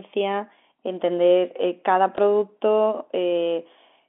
audiencia, entender eh, cada producto. eh,